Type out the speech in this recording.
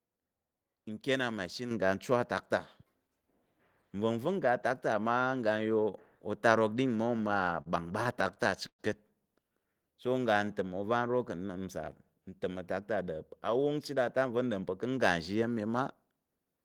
nkyén amashin n ga chu atak ta, nva̱ngva̱ ga mma n ga ya otarok din omma ɓán ɓa atak ta chit ka̱t so n ga təm ovan oro mma ka̱ nəm nsal ka̱t ta ɗa̱p awong chit atime va̱ n ɗom pa̱ ka̱ ngga nzhi iya̱m mi mma